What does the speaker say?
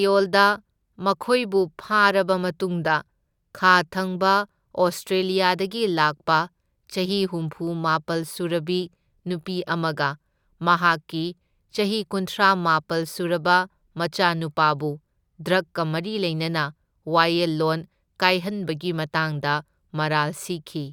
ꯆꯌꯣꯜꯗ ꯃꯈꯣꯏꯕꯨ ꯐꯥꯔꯕ ꯃꯇꯨꯡꯗ ꯈꯥ ꯊꯪꯕ ꯑꯣꯁꯇ꯭ꯔꯦꯂꯤꯌꯥꯗꯒꯤ ꯂꯥꯛꯄ ꯆꯍꯤ ꯍꯨꯝꯐꯨ ꯃꯥꯄꯜ ꯁꯨꯔꯕꯤ ꯅꯨꯄꯤ ꯑꯃꯒ ꯃꯍꯥꯛꯀꯤ ꯆꯍꯤ ꯀꯨꯟꯊ꯭ꯔꯥ ꯃꯥꯄꯜ ꯁꯨꯔꯕ ꯃꯆꯥꯅꯨꯄꯥꯕꯨ ꯗ꯭ꯔꯒꯀ ꯃꯔꯤ ꯂꯩꯅꯅ ꯋꯥꯌꯦꯜꯂꯣꯟ ꯀꯥꯏꯍꯟꯕꯒꯤ ꯃꯇꯥꯡꯗ ꯃꯔꯥꯜ ꯁꯤꯈꯤ꯫